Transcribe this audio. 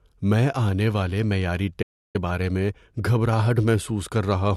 میں آنے والے معیاری بارے میں گھبراہٹ محسوس کر رہا